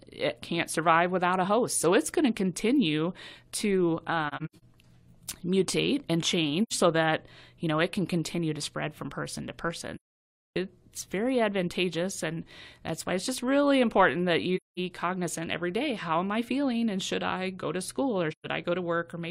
it can't survive without a host so it's gonna continue to um, mutate and change so that you know it can continue to spread from person to person it's very advantageous and that's why it's just really important that you be cognizant every day how am i feeling and should i go to school or should i go to work or maybe